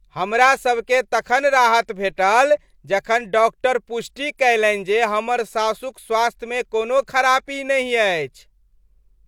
हमरासभकेँ तखन राहत भेटल जखन डाक्टर पुष्टि कयलनि जे हमर सासुक स्वास्थ्यमे कोनो खरापी नहि अछि।